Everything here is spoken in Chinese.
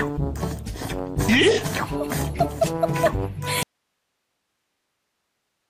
咦？